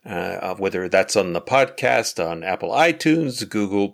uh, whether that's on the podcast, on Apple iTunes, Google